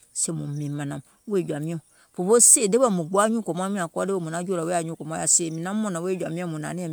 sèè mìŋ mɔ̀nɔ̀ùm wèè jɔ̀ȧ miɔ̀ŋ, fòfoo sèè ɗeweɛ̀ mùŋ gboo nyuùŋ kòmaum nyȧŋ kɔɔ ɗeweɛ̀ mùŋ nȧŋ jɔ̀ɔ̀lɔ̀ nyuùŋ kòmaum nyȧŋ ɗeweɛ̀ mùŋ naŋ jɔ̀ɔ̀lɔ̀ ɓɛ̀ nyuùŋ kòmaum nyȧŋ sèè mìŋ naum mɔ̀nɔ̀ŋ wèè jɔ̀ȧ miɔ̀ŋ sèè mùŋ hnȧŋ nɛ̀ɛ̀ŋ